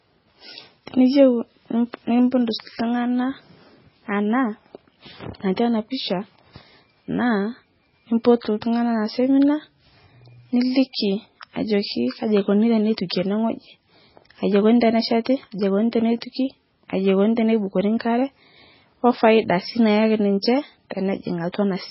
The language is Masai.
Tiniyeu nipudus ltung'ana ana natii ana pisha naa, ipotu ltung'ana ana semina niliki ajoki kaji eikoni teneituki ene ng'oji, aiji eikoni tenesheti, aji eikoni tenetuki, aji eikoni tenebukori nkare, ofaida sii nayiaki niche tenejing' atwa ana